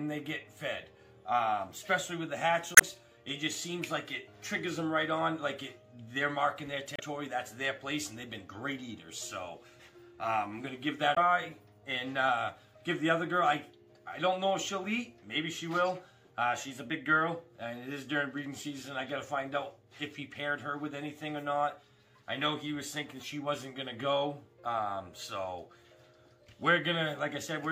they get fed. Um, especially with the hatchlings, it just seems like it triggers them right on. Like it, they're marking their territory. That's their place, and they've been great eaters. So um, I'm going to give that try and uh, give the other girl, I, I don't know if she'll eat. Maybe she will. Uh, she's a big girl, and it is during breeding season. I got to find out if he paired her with anything or not. I know he was thinking she wasn't going to go, um, so we're going to, like I said, we're